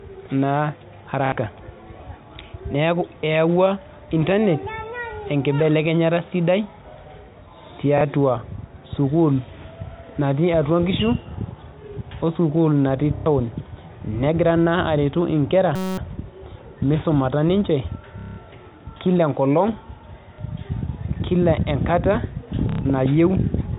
naa haraka neku eyawua internet enkibelekenyata sidai tiatua sukuul natii atua nkishu osukuul natii town negira naa aretu inkera misumata ninche kila enkolong kila enkata nayieu